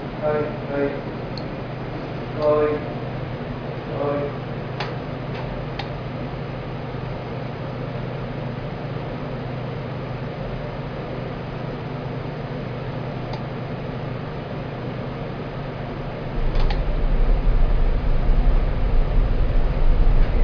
hơi hơi hơi